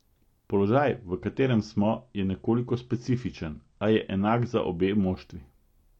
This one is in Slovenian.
Položaj, v katerem smo, je nekoliko specifičen, a je enak za obe moštvi.